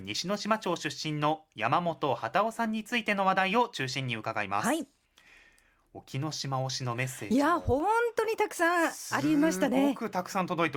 西之島町出身の山本畑夫さんについての話題を中心に伺います。はい、沖ノ島推しのメッセージいや本当にたくさんありましたね。すごくたくさん届いて